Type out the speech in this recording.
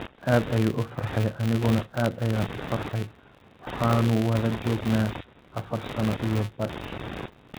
Aad ayuu u farxay, aniguna aad ayaan u farxay, waxaanu wada joognay afar sano iyo badh.